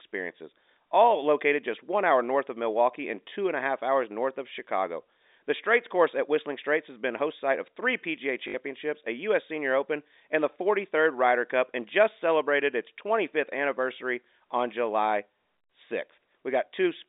experiences, all located just one hour north of Milwaukee and two and a half hours north of Chicago. The Straits course at Whistling Straits has been host site of three PGA championships, a U.S. Senior Open, and the 43rd Ryder Cup, and just celebrated its 25th anniversary on July 6th. We got two